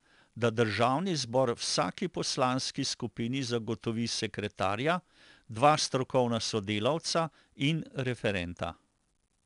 da državni zbor vsaki poslanski skupini zagotovi sekretarja, dva strokovna sodelavca in referenta.